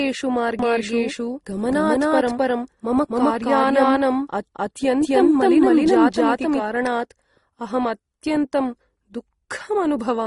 मार्गेषु गमनात् परं मम कार्यानम् अत्यन्तं मलिनं जातम् इति कारणात् अहं अत्यन्तं दुःखम् अनुभवामि।